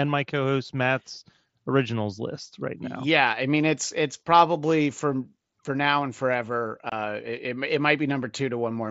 and my co-host Matt's originals list right now. Yeah, I mean it's it's probably from for now and forever. Uh, it, it might be number two to one more